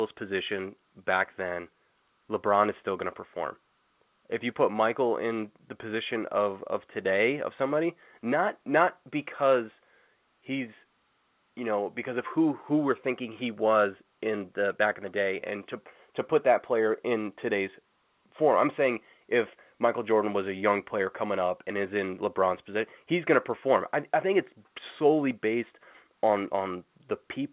position back then, LeBron is still going to perform. If you put Michael in the position of of today of somebody, not not because he's you know because of who who we're thinking he was in the back in the day and to to put that player in today's form. I'm saying if Michael Jordan was a young player coming up and is in LeBron's position, he's going to perform. I, I think it's solely based on on the people